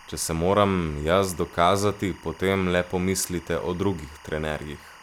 Če se moram jaz dokazati, potem le pomislite o drugih trenerjih.